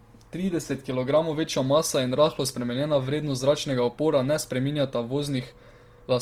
Trideset kilogramov večja masa in rahlo spremenjena vrednost zračnega upora ne spreminjata voznih